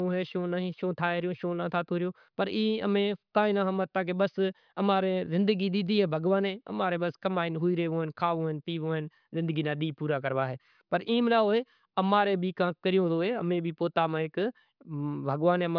پانڑی ریڑہاں وری